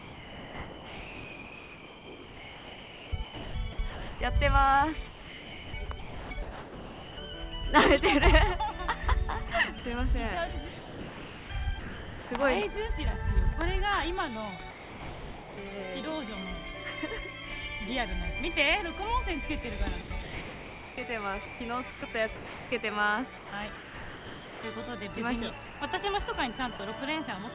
すやってます。山にスート舐めてる。めてるすいません。すごい。重視らしいこれが今の白女のリアルなやつ見て、六毛線つけてるからね。つけてます。昨日作ったやつつけてます。はい。ということで別に私も密かにちゃんと六連戦を持っ